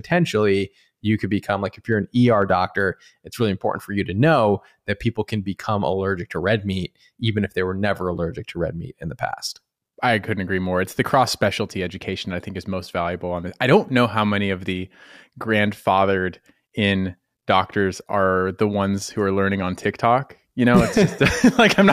potentially you could become like if you're an ER doctor, it's really important for you to know that people can become allergic to red meat even if they were never allergic to red meat in the past. I couldn't agree more. It's the cross specialty education I think is most valuable on I don't know how many of the grandfathered in doctors are the ones who are learning on TikTok. You know, it's just like I'm